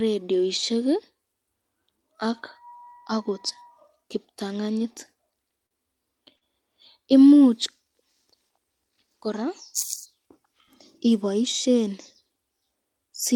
radioishek ak akot kiptanganyit, imuch koraa iboishen